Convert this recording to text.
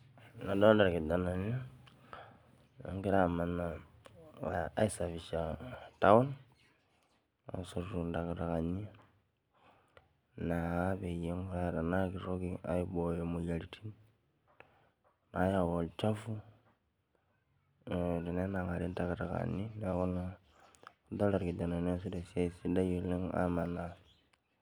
Adolita irkijanani ogira amanaa aisafisha taun asoto ntakatakani aingura anaa kitoki aibooyo moyiaritin nayau olchafu tenenangari ntakatakani adolita irkijanani oasita esiai sidai